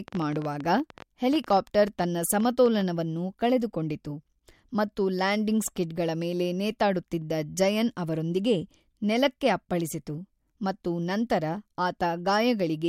ಮಾಡುವಾಗ, ಹೆಲಿಕಾಪ್ಟರ್ ತನ್ನ ಸಮತೋಲನವನ್ನು ಕಳೆದುಕೊಂಡಿತು ಮತ್ತು ಲ್ಯಾಂಡಿಂಗ್ ಸ್ಕಿಡ್ಗಳ ಮೇಲೆ ನೇತಾಡುತ್ತಿದ್ದ ಜಯನ್ ಅವರೊಂದಿಗೆ ನೆಲಕ್ಕೆ ಅಪ್ಪಳಿಸಿತು, ಮತ್ತು ನಂತರ ಆತ ಗಾಯಗಳಿಗೆ